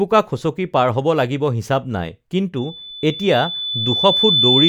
বোকা খচকি পাৰ হব লাগিব হিচাপ নাই কিন্তু এতিয়া দুশফুট দৌৰি